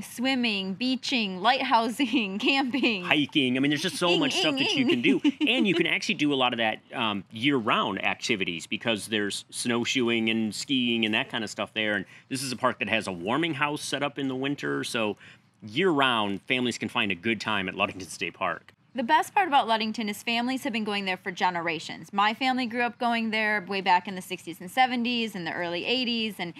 swimming, beaching, lighthousing, camping, hiking. I mean, there's just so ing, much ing, stuff ing. that you can do, and you can actually do a lot of that um, year-round activities because there's snowshoeing and skiing and that kind of stuff there. And this is a park that has a warming house set up in the winter, so year-round families can find a good time at Ludington State Park. The best part about Ludington is families have been going there for generations. My family grew up going there way back in the 60s and 70s and the early 80s, and,